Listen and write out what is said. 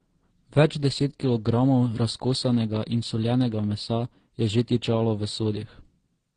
Več deset kilogramov razkosanega in soljenega mesa je že tičalo v sodih.